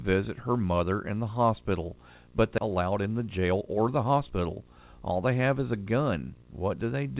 visit her mother in the hospital, but they allowed in the jail or the hospital. All they have is a gun. What do they